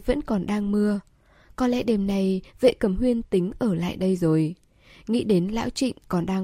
vẫn còn đang mưa. Có lẽ đêm nay, vệ cầm huyên tính ở lại đây rồi. Nghĩ đến lão trịnh còn đang